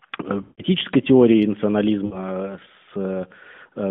критической теорией национализма, с